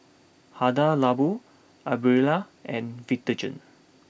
Hada Labo Aprilia and Vitagen